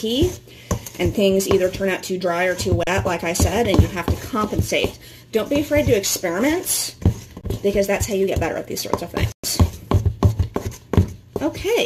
T, and things either turn out too dry or too wet, like I said, and you have to compensate. Don't be afraid to experiment because that's how you get better at these sorts of things. Okay,